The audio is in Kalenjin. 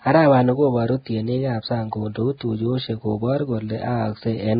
Arawani koboru tienikab sang kondou tuiyosiek kobor kole aaksei eng